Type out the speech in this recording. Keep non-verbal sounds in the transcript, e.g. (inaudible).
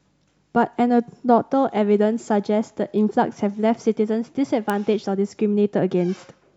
but anecdotal evidence suggests the influx have left citizens disadvantaged or discriminated against (noise)